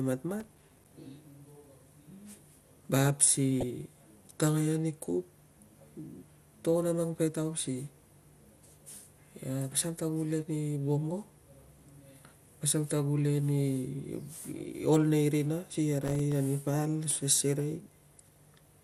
matmat, vap si tangai ani kut, ko togon a mang petau si pasal ta gule ni vongo, pasal ta gule ni, ol nei rina si arai ani pal i seserei,